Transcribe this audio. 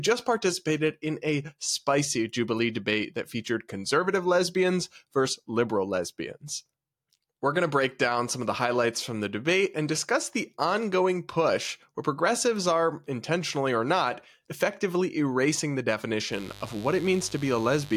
just participated in a spicy Jubilee debate that featured conservative lesbians versus liberal lesbians. We're going to break down some of the highlights from the debate and discuss the ongoing push where progressives are, intentionally or not, effectively erasing the definition of what it means to be a lesbian